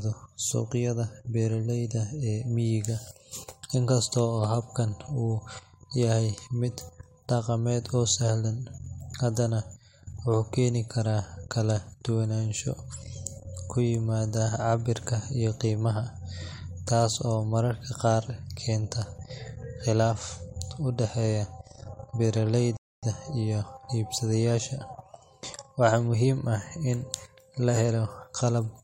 suuqyada beeraleyda ee miyiga. In kasta oo habkan uu yahay mid dhaqameed oo sahlan, haddana wuxuu keeni karaa kala duwanaansho ku yimaada cabbirka iyo qiimaha, taas oo mararka qaar keenta khilaaf u dhexeeya beeraleyda iyo iibsadayaasha. Waxaa muhiim ah in la helo qalab